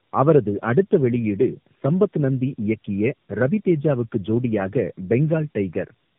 அவரது அடுத்த வெளியீடு சம்பத் நந்தி இயக்கிய ரவி தேஜாவுக்கு ஜோடியாக பெங்கால் டைகர்.